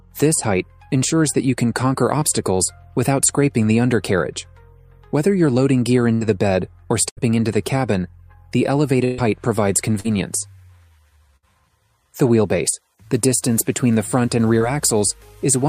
This height ensures that you can conquer obstacles without scraping the undercarriage. Whether you're loading gear into the bed or stepping into the cabin, the elevated height provides convenience. The wheelbase. The distance between the front and rear axles is